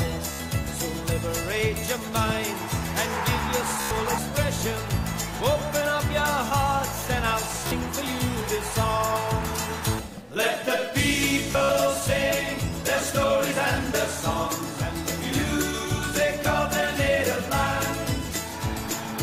protest. So liberate your mind.